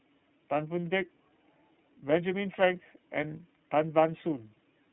Tan Boon Teik Benjamin Frank and Tan Ban Soon